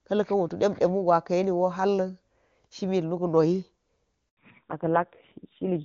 ka̱ la ka̱n wutu dem dem wugo aka̱ yeniwo hal shi mi luk no wi a ka̱ la̱ shil